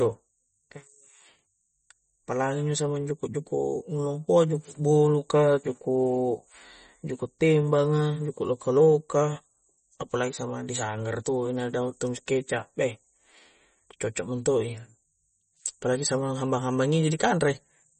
e' palagi injo' samang njo' juku'-juku' nu pojo'ki bolu ka juku' tembanga juku' loka-loka' palagi samang di sanggara tu na dahu' tumisi keca' beh cocok munto'i, palagi samang hambang-hambangi'ji di kanre